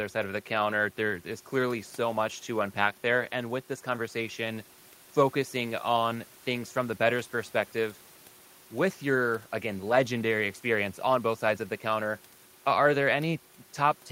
side of the counter, there is clearly so much to unpack there. And with this conversation, focusing on things from the bettor's perspective, with your, again, legendary experience on both sides of the counter, are there any top